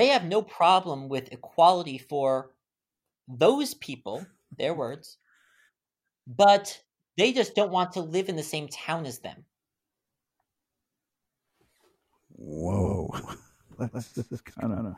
have no problem with equality for those people their words but they just don't want to live in the same town as them whoa, that's that's kind of